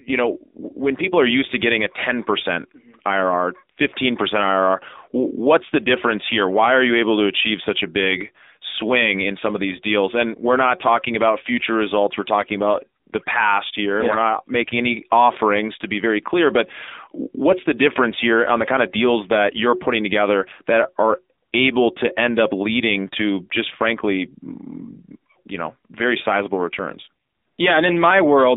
you know, when people are used to getting a 10% IRR, 15% IRR, what's the difference here? Why are you able to achieve such a big swing in some of these deals? And we're not talking about future results, we're talking about the past here. Yeah. We're not making any offerings to be very clear, but what's the difference here on the kind of deals that you're putting together that are able to end up leading to just frankly, mm, you know, very sizable returns? Yeah, and in my world,